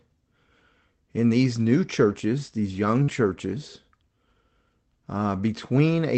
in these new churches, these young churches, uh, between a